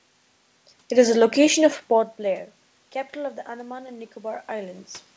It is the location of Port Blair, capital of the Andaman and Nicobar Islands.